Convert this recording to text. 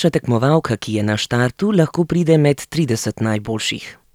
tekmovalka, ki je na štartu, lahko pride med trideset najboljših.